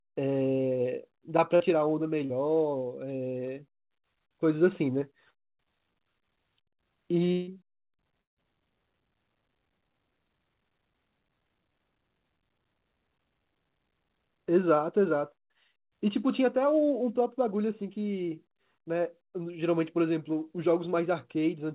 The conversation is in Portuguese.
é, dá pra tirar onda melhor, é, coisas assim, né? E. Exato, exato. E, tipo, tinha até um, um próprio bagulho, assim, que, né, geralmente, por exemplo, os jogos mais arcades